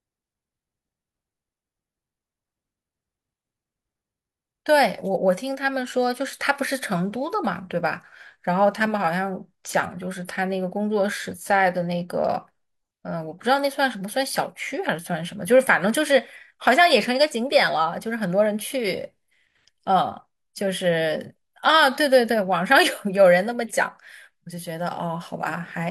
对，我我听他们说，就是他不是成都的嘛，对吧？然后他们好像讲，就是他那个工作室在的那个，嗯、我不知道那算什么，算小区还是算什么？就是反正就是好像也成一个景点了，就是很多人去。嗯，就是啊，对对对，网上有有人那么讲，我就觉得哦，好吧，还